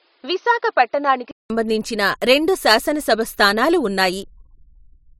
విశాఖ పట్టణానికి సంబంధించిన రెండు శాసన సభ స్థానాలు ఉన్నాయి.